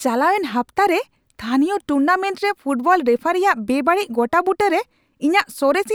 ᱪᱟᱞᱟᱣᱮᱱ ᱦᱟᱯᱛᱟ ᱨᱮ ᱛᱷᱟᱹᱱᱤᱭᱚ ᱴᱩᱨᱱᱟᱢᱮᱱᱴ ᱨᱮ ᱯᱷᱩᱴᱵᱚᱞ ᱨᱮᱯᱷᱟᱨᱤ ᱟᱜ ᱵᱮᱼᱵᱟᱹᱲᱤᱡ ᱜᱚᱴᱟᱵᱩᱴᱟᱹᱭ ᱨᱮ ᱤᱧᱟᱹᱜ ᱥᱚᱨᱮᱥ